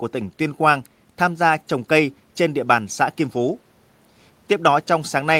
của tỉnh Tuyên Quang tham gia trồng cây trên địa bàn xã Kim Phú. Tiếp đó trong sáng nay,